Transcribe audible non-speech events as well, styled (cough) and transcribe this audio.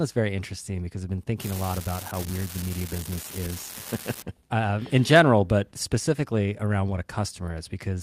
this very interesting because I've been thinking a lot about how weird the media business is (laughs) um, in general, but specifically around what a customer is because